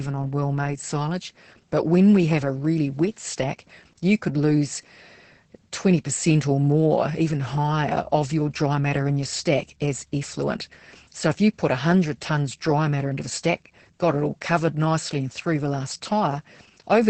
even on well made silage. But when we have a really wet stack, you could lose 20% or more, even higher, of your dry matter in your stack as effluent. So if you put 100 tonnes dry matter into a stack, got it all covered nicely and through the last tyre, over